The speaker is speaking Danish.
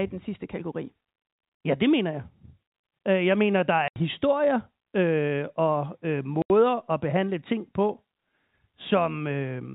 i den sidste kategori. Ja, det mener jeg. Øh, jeg mener, der er historier øh, og øh, måder at behandle ting på, som, øh,